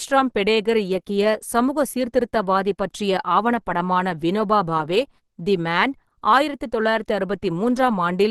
விஷ்ராம் பெடேகர் இயக்கிய சமூக சீர்திருத்தவாதி பற்றிய ஆவணப்படமான வினோபா பாவே, தி மேன், ஆயிரத்து தொள்ளாயிரத்து அறுபத்தி மூன்றாம் ஆண்டில்